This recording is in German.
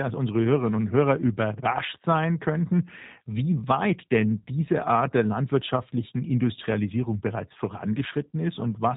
dass unsere Hörerinnen und Hörer überrascht sein könnten, wie weit denn diese Art der landwirtschaftlichen Industrialisierung bereits vorangeschritten ist und was